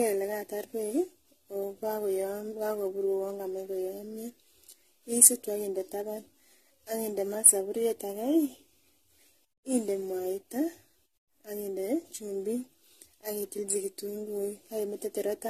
kole kataar beek iih ooh kagobuur uwoon kamach koyomyoo isutu ak inde taban ak inde maa saburyeet age iih, inde mwaaita ak inde chumbiik ak itilchi ketunguiik ak imete torr